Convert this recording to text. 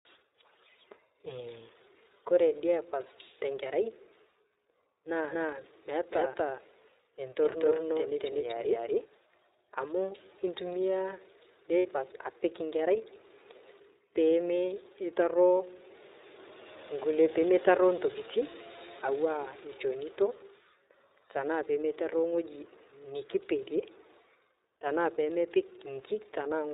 Ore diapers tee nkerai naa meeta entorono tenintumiai amu entumia diapers apik enkerai pee Mii tarue entokitin ena elonito tenaa mitaruo ewueji nikiperie tenaa pemepik enkik ena